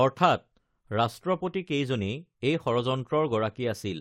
অৰ্থাৎ ৰাষ্ট্ৰপতিকেইজনেই এই ষড়যন্ত্ৰৰ গৰাকী আছিল